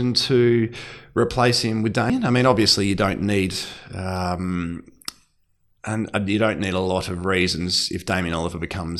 to replace him with Damien. I mean, obviously, you don't need. Um, and uh, you don't need a lot of reasons if Damien Oliver becomes